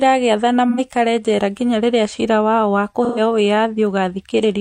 agĩathana maikare njera nginya rĩrĩa cira wao wa kũheo wĩyathi ũgaathikĩrĩria